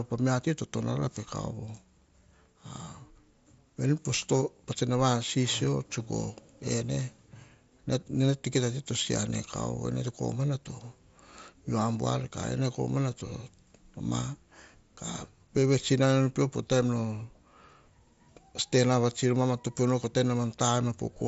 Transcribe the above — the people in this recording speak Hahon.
po meati a toto nora pe kaovo. ven pos to patsan a vasisio tsuko ene, ne-nene ki-kita to siar ne kaovo nare pomana to am buar, ka en a komana to ama ka vevets tsinar peo po taim nor stena ba stri mama to pior koteno mam ta no po koa